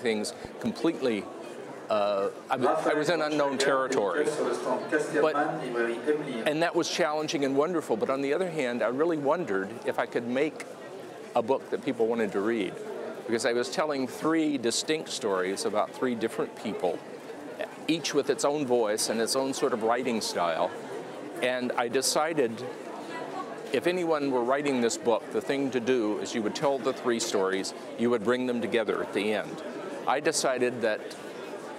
things completely uh, I, I, was in unknown territory. But, and that was challenging and wonderful. But on the other hand, I really wondered if I could make a book that people wanted to read. Because I was telling three distinct stories about three different people, each with its own voice and its own sort of writing style. And I decided if anyone were writing this book, the thing to do is you would tell the three stories, you would bring them together at the end. I decided that